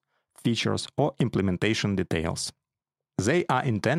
features, or implementation details. They are intended